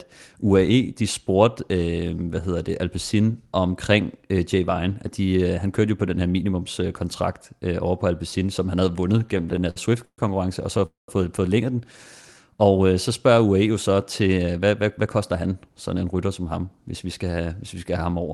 UAE, de spurgte, øh, hvad hedder det, Alpecin omkring øh, Jay Vine, at de, øh, han kørte jo på den her minimumskontrakt øh, over på Alpecin, som han havde vundet gennem den her Swift-konkurrence, og så fået, fået længere den. Og øh, så spørger UAE jo så til, øh, hvad, hvad, hvad koster han, sådan en rytter som ham, hvis vi skal have, hvis vi skal have ham over.